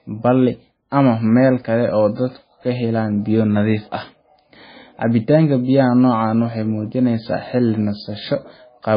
balli, ama meel kale oo dadku ka helaan biyo nadiif ah. Cabitaanka biyaha noocan ah wuxuu muujinaysaa xilli nasasho,